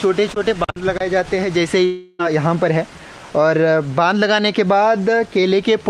छोटे छोटे बांध लगाए जाते हैं जैसे यहाँ पर है और बांध लगाने के बाद केले के